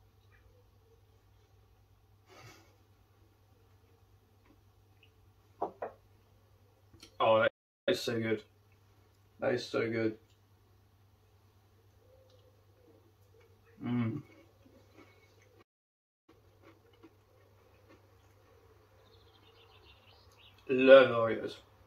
That is so good. That is so good. Mmm. Love Oreos.